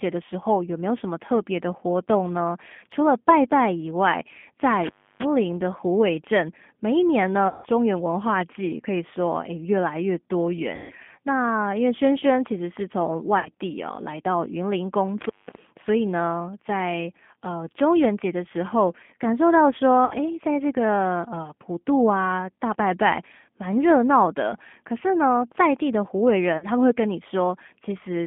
节的时候有没有什么特别的活动呢？除了拜拜以外，在林的虎尾镇，每一年呢，中原文化季可以说，诶越来越多元。那因为轩轩其实是从外地哦来到云林工所以呢，在呃中元节的时候，感受到说，诶，在这个呃普渡啊大拜拜。蛮热闹的，可是呢，在地的虎尾人他们会跟你说，其实，